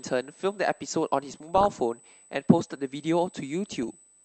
intern filmed the episode on his mobile phone and posted the video to YouTube